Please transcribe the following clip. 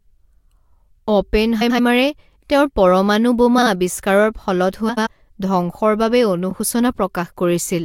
অপেনহাইমাৰে তেওঁৰ পৰমাণু বোমা আৱিষ্কাৰৰ ফলত হোৱা ধ্বংসৰ বাবে অনুশোচনা প্ৰকাশ কৰিছিল।